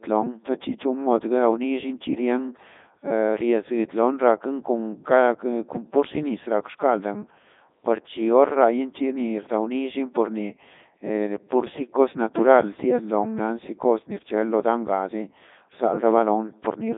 tachiochon dganan wnilliin yirian yedrazilonraan kon ka ke porsinis rakskalzə parrchi orrayichi nirdawnillinbni pursikos natural hernon nansikos nirchel lodangache salxabaron